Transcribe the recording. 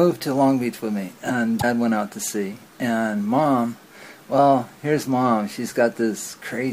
to Long Beach with me and dad went out to sea and mom well, here's mom. She's got this crazy